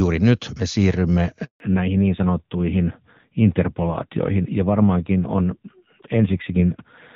juuri nyt, me siirrymme näihin niin sanottuihin interpolaatioihin. Ja varmaankin on ensiksikin